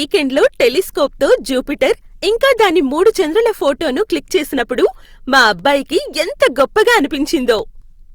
వీకెండ్లో టెలిస్కోప్తో జూపిటర్, ఇంకా దాని మూడు చంద్రుల ఫోటోను క్లిక్ చేసినప్పుడు మా అబ్బాయికి ఎంత గొప్పగా అనిపించిందో.